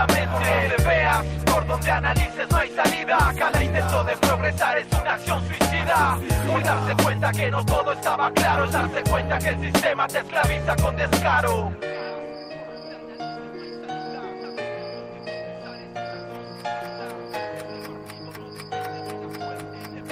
fríamente Por donde veas, por donde analices no hay salida Cada intento de progresar es una acción suicida Hoy darse cuenta que no todo estaba claro Es darse cuenta que el sistema te esclaviza con descaro